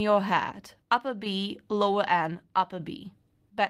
your head upper B, lower N, upper B. Bed